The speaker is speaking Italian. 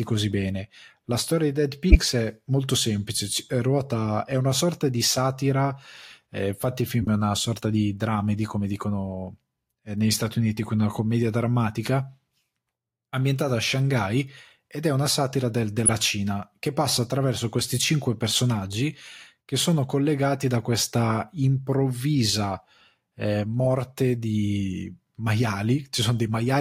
così bene. La storia di Dead Pigs è molto semplice, eh, ruota, è una sorta di satira, eh, infatti il film è una sorta di dramedy, come dicono eh, negli Stati Uniti, una commedia drammatica ambientata a Shanghai ed è una satira del, della Cina che passa attraverso questi cinque personaggi che sono collegati da questa improvvisa eh, morte di maiali, ci sono dei maiali